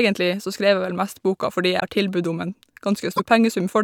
egentlig så skreiv jeg vel mest boka fordi jeg har tilbud om en ganske stor pengesum for det.